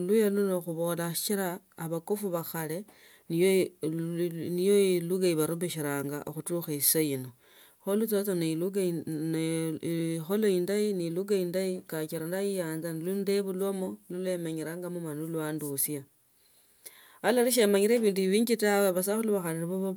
oluluya lulo lubola sichila abakofu ba khale ni ya lugha yabanumishilanga khutukha esaino kho lutsoso ne elugha ne kholo endayi ne elugha endayi kachira ndaiyanza sichila nendebulwamo niko menjeramo mala yandosia ala ni shamanyile binji tawe abasakhulu ba khale nibo